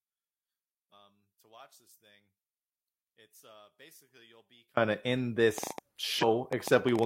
um, to watch this thing. It's uh, basically you'll be kind of in this show, except we will